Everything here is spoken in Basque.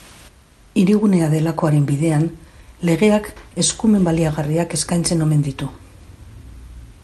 Hirigunea delakoaren bidean, legeak eskumen baliagarriak eskaintzen omen ditu.